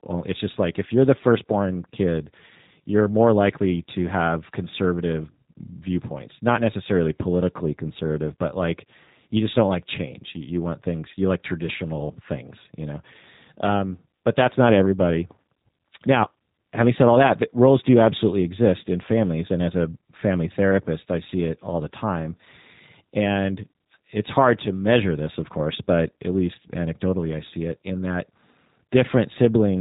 It's just like if you're the firstborn kid, you're more likely to have conservative viewpoints, not necessarily politically conservative, but like you just don't like change. You, you want things, you like traditional things, you know. Um, but that's not everybody. Now, having said all that, roles do absolutely exist in families. And as a family therapist, I see it all the time. And it's hard to measure this, of course, but at least anecdotally, I see it in that different siblings